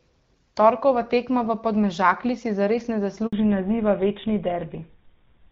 Torkova tekma v Podmežakli si zares ne zasluži naziva večni derbi.